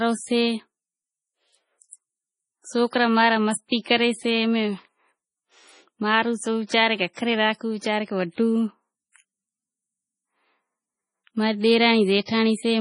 سے، سوکرا ماں را مستی کریں سیں۔ ماں رو ڈیرانڑی جیٹھانڑی سے